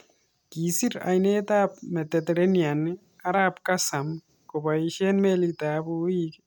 Kiisir ainetap Mediterranean arap Gassam kopaishee meliit ap uik